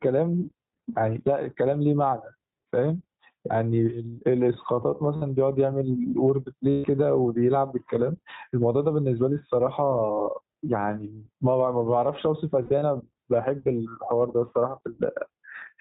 الكلام يعني لا الكلام ليه معنى فاهم يعني ال- الاسقاطات مثلا بيقعد يعمل وورد بلاي كده وبيلعب بالكلام الموضوع ده بالنسبه لي الصراحه يعني ما بع- ما بعرفش اوصف قد ايه انا بحب الحوار ده الصراحه في ال-